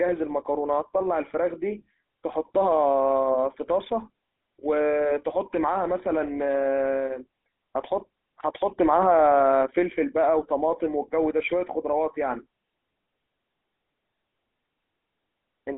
تجهز المكرونه هتطلع الفراخ دي تحطها في طاسه وتحط معاها مثلا آه، هتحط هتحط معاها فلفل بقى وطماطم والجو ده شويه خضروات يعني